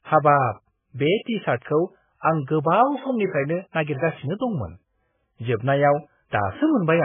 हाबाब! बे टि-सार्टखौ आं गोबाव समनिफ्रायनो नागिरगासिनो दंमोन। जोबनायाव, दासो मोनबाय